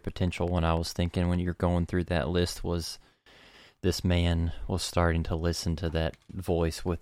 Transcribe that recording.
potential one I was thinking when you're going through that list was this man was starting to listen to that voice